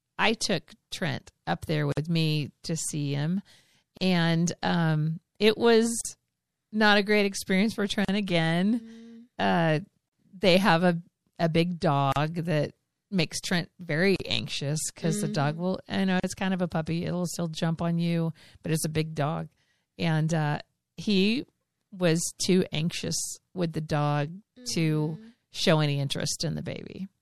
I took Trent up there with me to see him, and um, it was not a great experience for Trent again. Mm. Uh, they have a a big dog that makes Trent very anxious because mm. the dog mm. will. I know it's kind of a puppy; it'll still jump on you, but it's a big dog, and uh, he was too anxious with the dog mm. to mm-hmm. show any interest in the baby.